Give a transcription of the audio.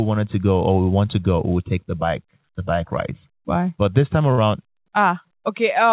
we wanted to go or we want to go, we would take the bike the bike rides. Why? But this time around. Ah, okay. Oh,